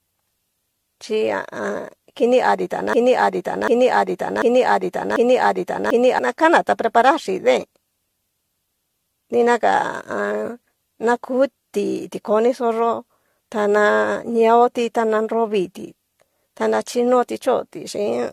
chi ha a an kini adita na na kanata preparal chin deen, dinaga ha a an. na ku ti koni xó yo'o, tana ñeoti ta ná nro viti na chino ti choti xhín ha a